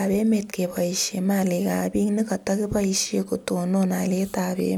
ab emet keboishe malik ab piik ne katakibaishe kotonon halyet ab